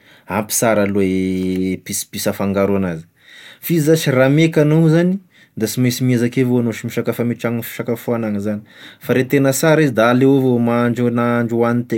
ampy sara aloha i pisopiso afangaro an'azy, f'izy zash raha meka anao moa zany da sy mainsy miezaky avao anao sh misakafo ame tragno fisakafoagnana zany, fa re tena sara izy da aleo avao mahandro nahandro hoagnintena